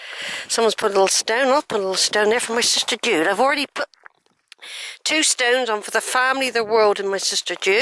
Someone's put a little stone. up a little stone there for my sister Jude. I've already put two stones on for the family, the world, and my sister Jude.